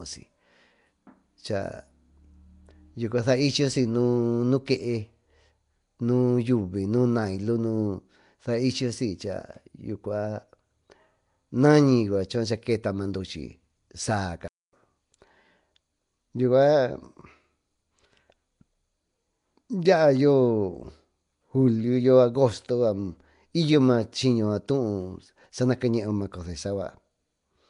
siy cha saichiyo siy nuu yuviñu kee nuu naylo nuu saichiyo si yucua nañi yucuabcha keta ducha saa cachiyo yucua yaa julio agosto yucua y yo ma chiño yucua sana cañeeyo maa cosesa yucua